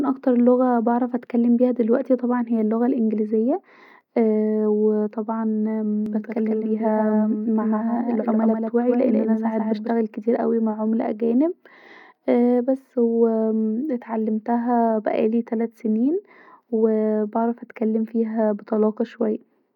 اكتر لغه بعرف اتكلم بيها دلوقتي طبعا هي اللغه الانجليزيه ااااا طبعا بكلم بيها مع العملا بتوعي لأن انا ساعات بشتغل كتير اوي مع عملا أجانب ااا بس اتعلمتها بقالي تلت سنين وبعرف اتكلم فيها بطلاقه شويه